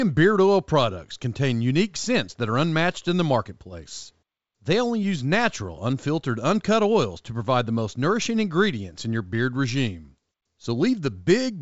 beard oil products contain unique scents that are unmatched in the marketplace. They only use natural, unfiltered, uncut oils to provide the most nourishing ingredients in your beard regime. So leave the big